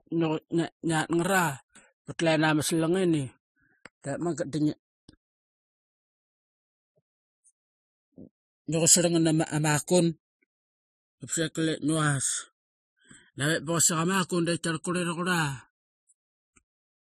ngi qutsarl ngiatngara pat tena masalang ini dep magat da ngi-ngia qutsarl ama makun ipseka ip ngi vas dave ba quasik amakun de tiarl qurli raqurla.